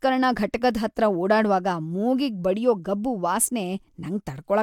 ಸಂಸ್ಕರಣಾ ಘಟಕದ್‌ ಹತ್ರ ಓಡಾಡ್ವಾಗ ಮೂಗಿಗ್‌ ಬಡ್ಯೋ ಗಬ್ಬು ವಾಸ್ನೆ ನಂಗ್ ತಡ್ಕೊಳಕ್ಕಾಗಲ್ಲ.